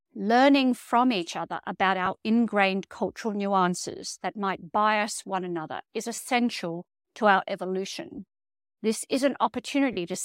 learning from each other about our ingrained cultural nuances that might bias one another is essential to our evolution. This is an opportunity to